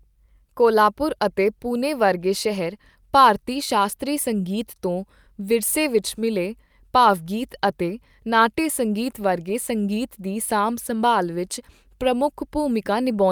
ਕੋਲਹਾਪੁਰ ਅਤੇ ਪੂਨੇ ਵਰਗੇ ਸ਼ਹਿਰ ਭਾਰਤੀ ਸ਼ਾਸਤਰੀ ਸੰਗੀਤ ਤੋਂ ਵਿਰਸੇ ਵਿੱਚ ਮਿਲੇ ਭਾਵਗੀਤ ਅਤੇ ਨਾਟਯ ਸੰਗੀਤ ਵਰਗੇ ਸੰਗੀਤ ਦੀ ਸਾਂਭ ਸੰਭਾਲ ਵਿੱਚ ਪ੍ਰਮੁੱਖ ਭੂਮਿਕਾ ਨਿਭਾਉਂਦੇ